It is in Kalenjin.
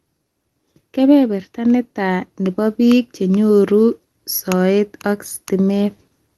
Keberberta netia nebe bik chenyoru soet ak stimet